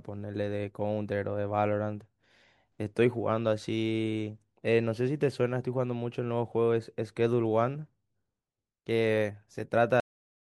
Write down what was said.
ponerle de Counter o de Valorant. Estoy jugando así, eh, no sé si te suena, estoy jugando mucho el nuevo juego es Schedule One, que se trata de